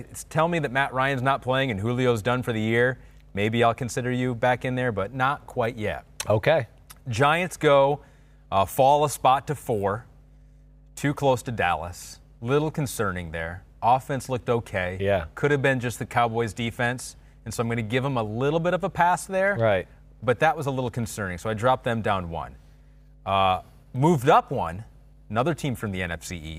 tell me that Matt Ryan's not playing and Julio's done for the year. Maybe I'll consider you back in there, but not quite yet. Okay. Giants go uh, fall a spot to four, too close to Dallas. Little concerning there. Offense looked okay. Yeah. Could have been just the Cowboys' defense. And so I'm going to give them a little bit of a pass there. Right. But that was a little concerning. So I dropped them down one. Uh, moved up one, another team from the NFC